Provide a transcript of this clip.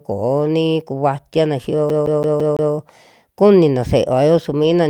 koo ni kuvatiana xio, kunina sevao su mina